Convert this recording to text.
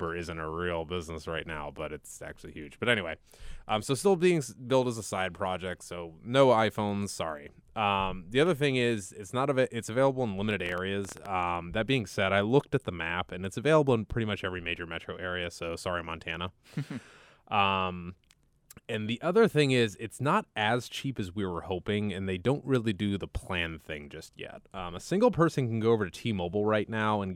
isn't a real business right now, but it's actually huge. But anyway, um, so still being built as a side project. So no iPhones, sorry. Um, the other thing is it's not av- it's available in limited areas. Um, that being said, I looked at the map and it's available in pretty much every major metro area. So sorry, Montana. um, and the other thing is, it's not as cheap as we were hoping, and they don't really do the plan thing just yet. Um, a single person can go over to T-Mobile right now and